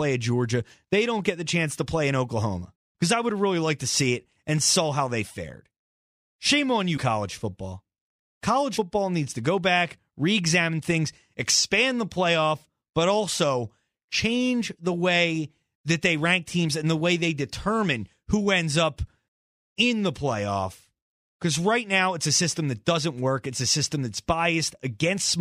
play at Georgia. They don't get the chance to play in Oklahoma. Because I would really like to see it and saw how they fared. Shame on you, college football. College football needs to go back, re examine things, expand the playoff, but also change the way that they rank teams and the way they determine who ends up in the playoff because right now, it's a system that doesn't work. It's a system that's biased against